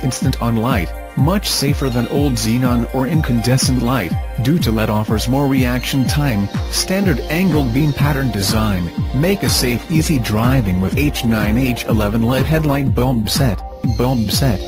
instant on light, much safer than old xenon or incandescent light, due to LED offers more reaction time, standard angled beam pattern design, make a safe easy driving with H9H11 LED headlight bulb set, bulb set.